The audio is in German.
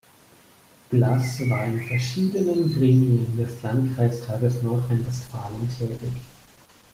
Blass war in verschiedenen Gremien des Landkreistages Nordrhein-Westfalen tätig.